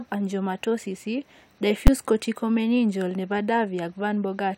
Angiomatosis, diffuse corticomeningeal ne po Divry ak Van Bogaert?